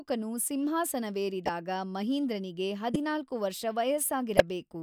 ಅಶೋಕನು ಸಿಂಹಾಸನವೇರಿದಾಗ ಮಹಿಂದ್ರನಿಗೆ ೧೪ ವರ್ಷ ವಯಸ್ಸಾಗಿರಬೇಕು.